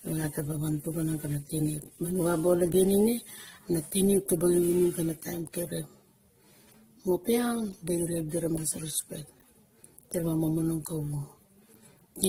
waga nu xaiot tawa nan tup kana tirip. Ma nu xaba ologen ine na tinip taba ilep inung kara taim kirip. Ma opiang ide cirip diramas repek. Diraba manong kawu.